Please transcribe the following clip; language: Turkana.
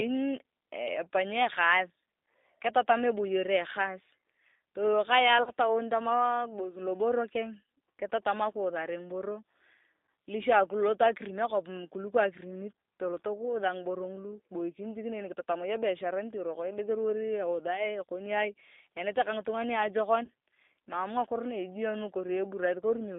mnemon eee epanyi akaath ketatam eboyor ekath towo kaya lotaun tamaaaa kibokin loboro keng ketatam akiuthare ngiboro lisha akilot akirim akop kuliko akirimit toloto kiutha ngiboro ngulu kiboikini jik nea kitatamai ebeshar niti eroko edit toriwor euthai ekoniai ianete ka ngitunga niajokon mam ngakiro ne ejie kori eburath kori